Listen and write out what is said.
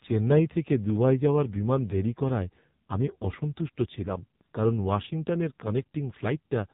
চেন্নাই থেকে দুবাই যাওয়ার বিমান দেরি করায় আমি অসন্তুষ্ট ছিলাম কারণ ওয়াশিংটনের কানেক্টিং ফ্লাইটটা